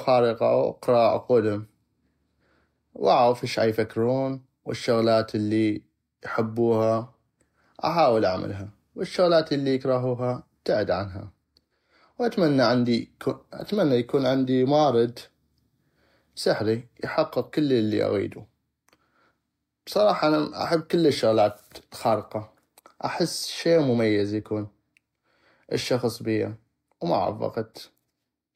خارقة واقرا عقولهم واعغف اش عيفكرون والشغلات الي يحبوها احاول اعملها والشغلات الي يكرهوها ابتعد عنها واتمنى يكون عندي مارد سحري يحققلي كل الي اغيدو بصراحة انا احب كل الشغلات الخارقة احس شي مميز اكون الشخص بيها ومعرف بقت